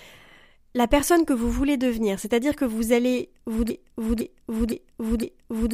la personne que vous voulez devenir, c'est-à-dire que vous allez vous moi